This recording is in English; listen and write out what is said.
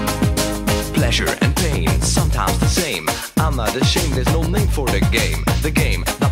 pleasure and pain, sometimes the same. I'm not ashamed, there's no name for the game. The game that